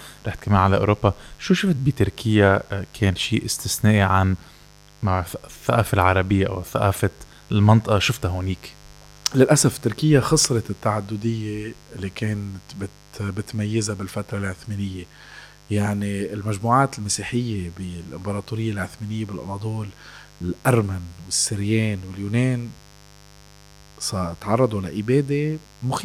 رحت كمان على اوروبا شو شفت بتركيا آه، كان شيء استثنائي عن مع الثقافة العربية أو ثقافة المنطقه شفتها هونيك للاسف تركيا خسرت التعدديه اللي كانت بت بتميزها بالفتره العثمانيه يعني المجموعات المسيحية بالإمبراطورية العثمانية بالأناضول الأرمن والسريان واليونان تعرضوا لإبادة مخيفة